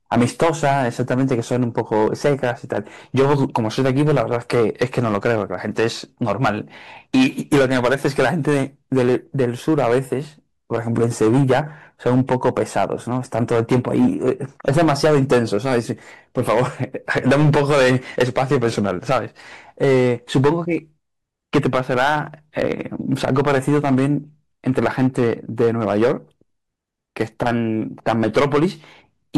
amistosas, exactamente, que son un poco secas y tal. Yo, como soy de aquí, pues la verdad es que es que no lo creo, que la gente es normal. Y, y lo que me parece es que la gente de- del, del sur a veces, por ejemplo, en Sevilla, son un poco pesados, ¿no? Están todo el tiempo ahí. eh, Es demasiado intenso, ¿sabes? Por favor, dame un poco de espacio personal, ¿sabes? Eh, supongo que que te pasará eh, un saco parecido también entre la gente de Nueva York, que es tan, tan metrópolis,